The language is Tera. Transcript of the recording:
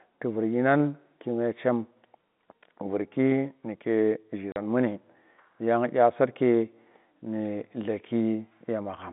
tu vur yinang kume chem vurki nu ke zhiran muni yan nda satke nu dlaki ye magham